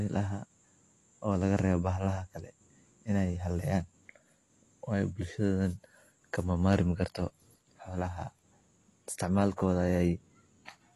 meelaha oo laga reebo baxlo ha kale inay helaan. Way bulshadan kama maarmi karto xoolaha. Istcmaalkood ayay